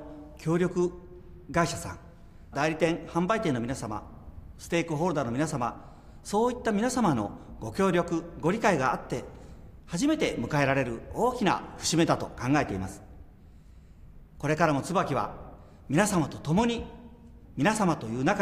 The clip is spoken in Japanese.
協力会社さん代理店販売店の皆様ステークホルダーの皆様そういった皆様のご協力ご理解があって初めて迎えられる大きな節目だと考えていますこれからも椿は皆様と共に皆様という中